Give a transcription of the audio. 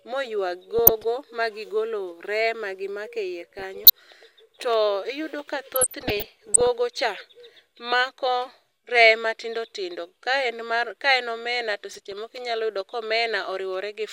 moywa gigo ma ogolo reye ma gi mako e iye kanyo to iyudo ka thothne gogo cha mako reye matindo tindo ka en omena to scehe moko inya yudo ka omena oriwore gi